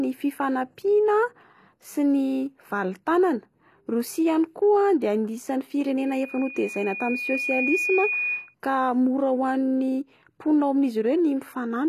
ny fifanampiana sy ny valin-tanana. Rosia ihany koa de anisan'ny firenena efa notezaina tamin'ny sosialisma ka mora ho an'ny mponina ao amin'izy ireo ny mifanampy.